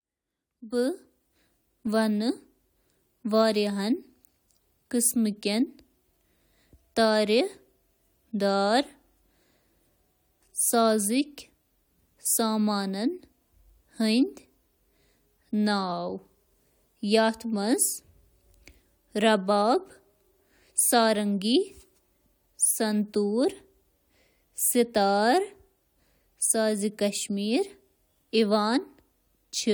کینٛہہ سٹرنگ آلات چھِ بنیٲدی طور پٲٹھۍ تُلنہٕ یِوان، یِتھ کٔنۍ زَن ہارپ تہٕ الیکٹرک باس۔ باقٕے مِثالَن منٛز چھِ sitar, rebab, banjo, mandolin, ukulele, تہٕ بوزوکی تہٕ باقی